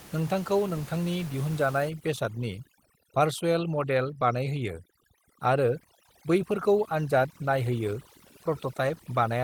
नोंथांखौ नोंथांनि दिहुनजानाय बेसादनि भार्चुएल मडेल बानायहोयो आरो बैफोरखौ आन्जाद नायहोयो प्र'ट'टाइप